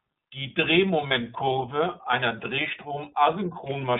Die Drehmomentkurve einer Drehstrom-Asynchronmaschine